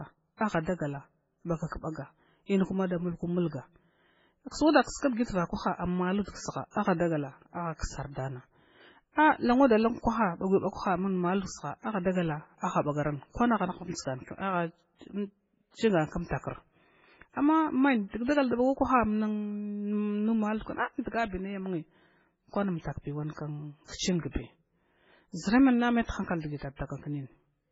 adagalla bagakbaga in kuma da mulku mulga ma kswada ksg kdi vakwa ammalud ksha adagalla aksardana a lanwada lan kwaha bagwi bag kwaha ammaliu ksha abbagaran kwanuhga nuhg nn kdʒgan umtakra, amma mai dgdgagal da bagwa kwaha ammal kwana in dgabi ni amun kwari utakbiwan kjingji ʒraman na mai duhunkal dgi da tagaknin.